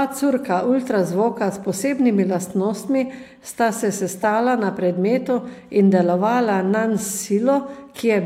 curka ultrazvoka s posebnimi lastnostmi sta se sestala na predmetu in delovala nanj s silo, ki je